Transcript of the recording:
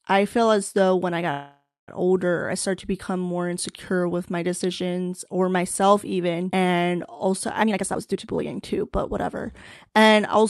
I feel as though when I got older, I started to become more insecure with my decisions or myself, even. And also, I mean, I guess that was due to bullying too, but whatever and